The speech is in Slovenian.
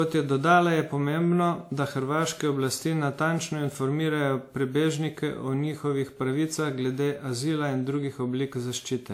Kot je dodala, je pomembno, da hrvaške oblasti natančno informirajo prebežnike o njihovih pravicah glede azila in drugih oblik zaščite.